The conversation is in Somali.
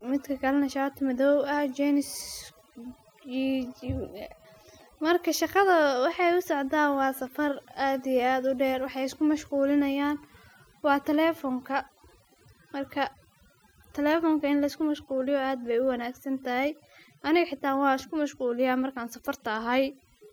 midka kale na shaati madhoow. Marka shaqadho waxaay u socdan waa safaar aad iyo aad u deer, maxaay is ku mashquulinayan waa talefonka marka talefonka in lisku mashquuliyo aad bay u wanagsan tahay.